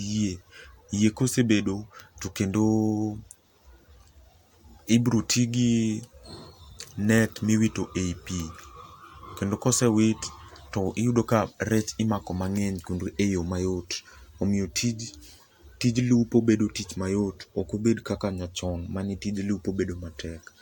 yie. Yie kosebedo to kendo ibiro ti gi net miwito ei pi. Kendo kosewit, to iyudo ka rech imako mang'eny kendo e yo mayot. Omiyo tij lupo bedo tich mayot. Ok obed kaka ne chon ,mane tij lupo bedo matek.